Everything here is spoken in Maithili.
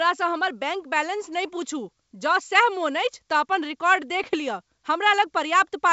हमरासँ हमर बैंक बैलेंस नहि पूछू। जँ सैह मन अछि तँ अपन रिकॉर्ड देखि लियऽ। हमरा लग पर्याप्त